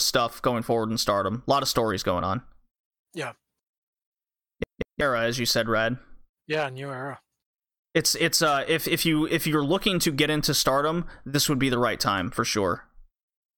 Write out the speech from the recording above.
stuff going forward in Stardom. A lot of stories going on. Yeah. Yeah, era, as you said, Red. Yeah, New Era. It's it's uh if if you if you're looking to get into Stardom, this would be the right time for sure.